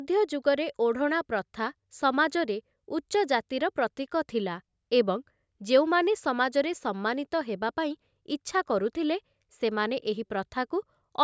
ମଧ୍ୟଯୁଗରେ ଓଢ଼ଣା ପ୍ରଥା ସମାଜରେ ଉଚ୍ଚଜାତିର ପ୍ରତୀକ ଥିଲା ଏବଂ ଯେଉଁମାନେ ସମାଜରେ ସମ୍ମାନିତ ହେବାପାଇଁ ଇଚ୍ଛାକରୁଥିଲେ ସେମାନେ ଏହି ପ୍ରଥାକୁ